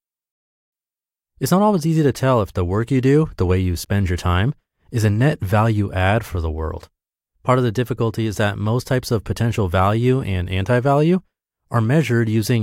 It's not always easy to tell if the work you do, the way you spend your time, is a net value add for the world. Part of the difficulty is that most types of potential value and anti value are measured using